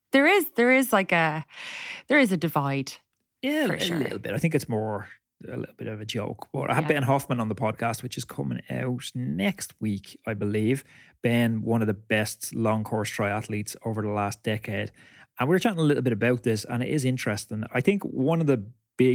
There is, there is like a, there is a divide yeah, a sure. little bit. I think it's more a little bit of a joke. But I have yeah. Ben Hoffman on the podcast, which is coming out next week, I believe. Ben, one of the best long course triathletes over the last decade. And we were chatting a little bit about this, and it is interesting. I think one of the big